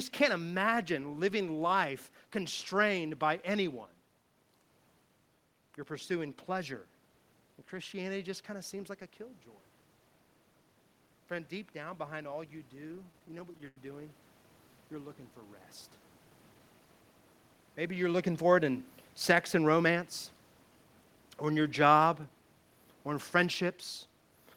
just can't imagine living life constrained by anyone. You're pursuing pleasure and Christianity just kind of seems like a killjoy. Friend, deep down behind all you do, you know what you're doing? You're looking for rest. Maybe you're looking for it in sex and romance, or in your job, or in friendships,